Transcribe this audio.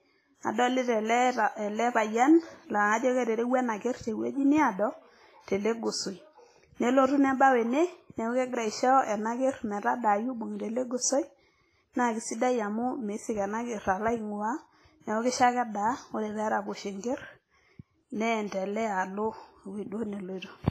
kadolita ele payain laa kajo keterewua ena keerr tewueji naado telegosoi nelotu nebau ene neeku kegira aisho ena kerr metadaayu ibung'ita ele gosoi naa kesidai amu miisik ena kerr alo aing'uaa neeku kisho ake edaa ore pee eraposho enkerr niendelea alo ewueji duo neloito.